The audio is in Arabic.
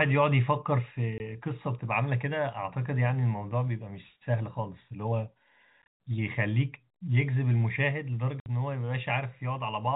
يقعد يفكر في قصة بتبقى عاملة كده أعتقد يعني الموضوع بيبقى مش سهل خالص اللي هو يخليك يجذب المشاهد لدرجة إن هو ميبقاش عارف يقعد على